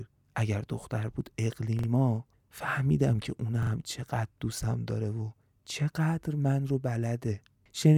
اگر دختر بود اقلیما فهمیدم که اونم چقدر دوستم داره و چقدر من رو بلده شنیدن